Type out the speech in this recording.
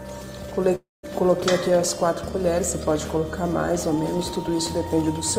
coloquei aqui as quatro colheres, você pode colocar mais ou menos, tudo isso depende do seu